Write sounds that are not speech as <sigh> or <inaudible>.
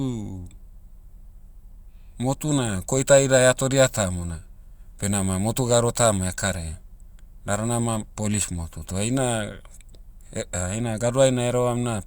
motu, motu na koita ida eatodia tamona, benama motu gado tama <hesitation> karaia. Ladana ma polis motu toh heina, he- <hesitation> heina gadoai na'herevam na